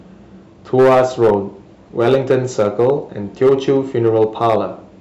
Tuas Road Wellington Circle and Teochew Funeral Parlour